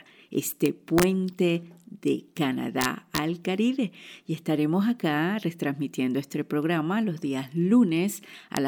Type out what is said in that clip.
este puente de Canadá al Caribe. Y estaremos acá retransmitiendo este programa los días lunes a